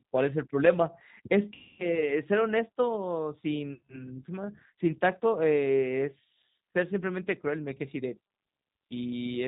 ¿cuál es el problema? Es ser honesto sin, ¿cómo se llama? sin tacto eh, es ser simplemente cruel, me quedé así de, y